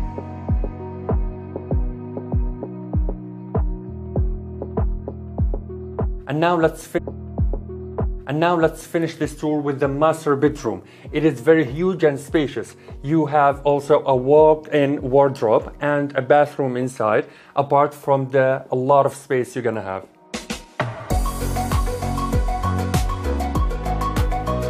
And now let's finish this tour with the master bedroom. It is very huge and spacious. You have also a walk-in wardrobe and a bathroom inside, apart from the a lot of space you're gonna have.